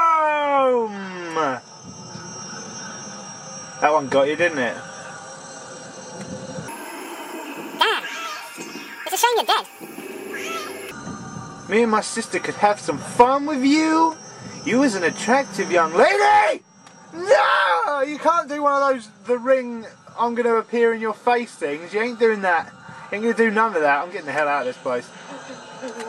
Boom! That one got you, didn't it? Damn. It's a shame you're dead me and my sister could have some fun with you. You is an attractive young lady! No! You can't do one of those, the ring, I'm going to appear in your face things. You ain't doing that. You ain't going to do none of that. I'm getting the hell out of this place.